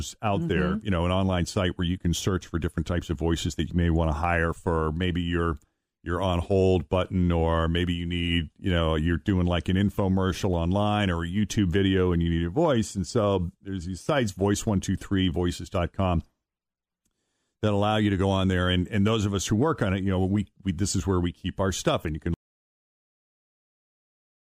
out mm-hmm. there, you know, an online site where you can search for different types of voices that you may want to hire for maybe your your on hold button or maybe you need, you know, you're doing like an infomercial online or a YouTube video and you need a voice. And so there's these sites, voice123, voices.com that allow you to go on there. And, and those of us who work on it, you know, we, we this is where we keep our stuff, and you can